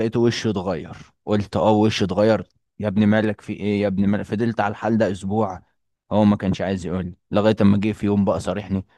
لقيته وشه اتغير قلت اه وشه اتغير يا ابني مالك في ايه يا ابني مالك فضلت على الحال ده اسبوع هو ما كانش عايز يقول لي لغايه اما جه في يوم بقى صارحني